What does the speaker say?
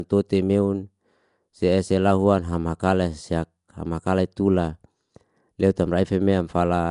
toti meun, se ese lauhuan ham hakales sia hamhaklai tula, leota tamraife meun, am fala